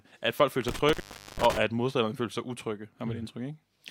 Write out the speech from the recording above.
at folk følte sig at modstanderne føler sig utrygge, har man mm. indtryk, ikke?